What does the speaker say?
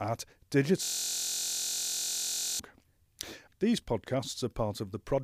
at These podcasts are part of the